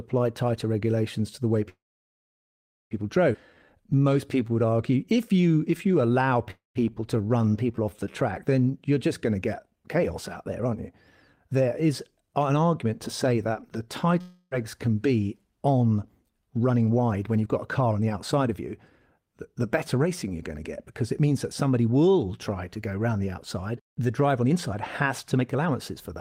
apply tighter regulations to the way people drove? most people would argue if you if you allow people to run people off the track, then you're just going to get chaos out there, aren't you? There is an argument to say that the tighter regs can be on running wide when you've got a car on the outside of you, the, better racing you're going to get because it means that somebody will try to go round the outside. The driver on the inside has to make allowances for